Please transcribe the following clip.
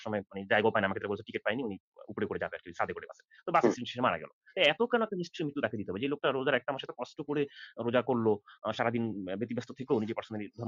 সময় মানে জায়গা পায় না আমাকে বলছে টিকিট পাইনি উনি উপরে করে যাবে আর কি সাদে করে বাসে গেছে তো বাস অ্যাক্সিডেন্ট শেষে মারা গেল এত কেন একটা নিশ্চয়ই মৃত্যু তাকে দিতে হবে যে লোকটা রোজার একটা মাসে কষ্ট করে রোজা করলো সারাদিন ব্যতিব্যস্ত থেকেও নিজে পার্সোনালি ধর্ম